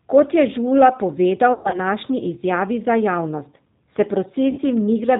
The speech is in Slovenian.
Kot je Žula povedal v današnji izjavi za javnost, se procesi v Nigradu